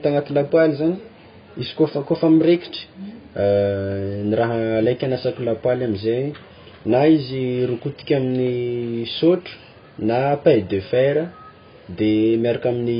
tagnaty lapoaly zagny, izy koa fa koa fa mirekitry, ny raha aleky hanasako lapoaly amzay na izy rokotiko amin'ny sotro na paille de fer de miaraka amin'ny